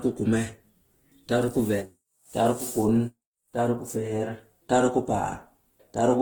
ku kume, tar ku vel, tar ku kun, tar ku feer, tar ku paat tar ku